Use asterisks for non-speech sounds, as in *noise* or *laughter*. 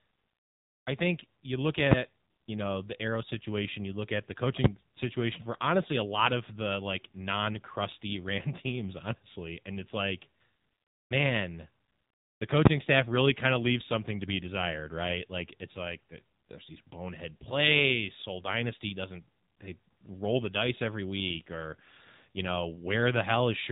I think you look at you know the Aero situation you look at the coaching situation for honestly a lot of the like non-crusty *laughs* ran teams honestly and it's like man the coaching staff really kind of leaves something to be desired right like it's like there's these bonehead plays Seoul Dynasty doesn't they roll the dice every week or you know where the hell is